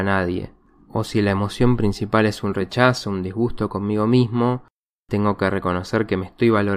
nadie. O si la emoción principal es un rechazo, un disgusto conmigo mismo, tengo que reconocer que me estoy valorando